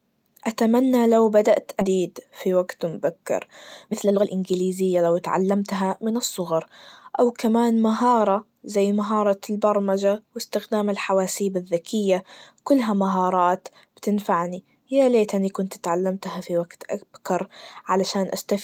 أتمنى لو بدأت جديد في وقت مبكر, مثل اللغة الإنجليزية, لو اتعلمتها من الصغر, أو كمان مهارة, زي مهارة البرمجة, واستخدام الحواسيب الذكية, كله مهارات بتنفعني, يا ليتني كنت اتعلمتها في وقت أك-بكر, علشان أستفيد